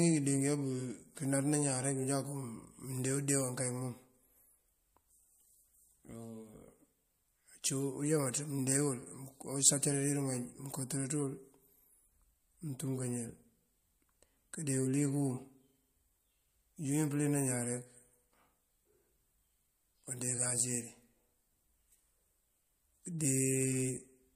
ngí këndee ngí abupënar ná ñaan rek nujáku mëndee udee waŋ kay mom ací uyámaţ. Mëndee wul awusáancara dí imáaj mëënkoţëráaţa yul muntumu kañáal. Kandee uliyëk wun unjundan kaleen ñaan rek mandegasiri. Këndee